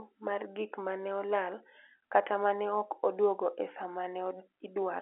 mar gik ma ne olal kata ma ne ok odwogo e sa ma ne idwaro.